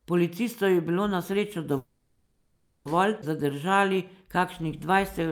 Policistov je bilo na srečo dovolj, zadržali kakšnih dvajset